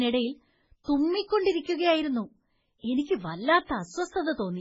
തുമ്മികൊണ്ടിരിക്കുകയായിരുന്നു, എനിക്ക് വല്ലാത്ത അസ്വസ്ഥത തോന്നി.